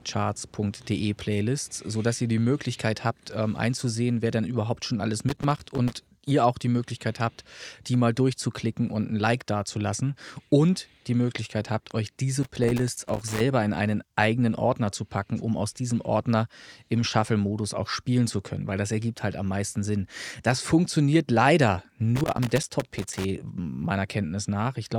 newcomercharts.de Playlists, sodass ihr die Möglichkeit habt, ähm, einzusehen, wer dann überhaupt schon alles mitmacht und ihr auch die Möglichkeit habt, die mal durchzuklicken und ein Like dazulassen und die Möglichkeit habt, euch diese Playlists auch selber in einen eigenen Ordner zu packen, um aus diesem Ordner im Shuffle-Modus auch spielen zu können, weil das ergibt halt am meisten Sinn. Das funktioniert leider nur am Desktop-PC meiner Kenntnis nach. Ich